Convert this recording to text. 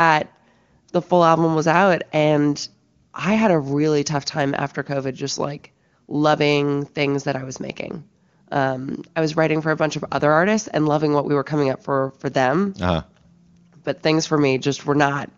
that, the full album was out. And I had a really tough time after COVID, just like loving things that I was making. Um, I was writing for a bunch of other artists and loving what we were coming up for for them. Uh-huh. But things for me just were not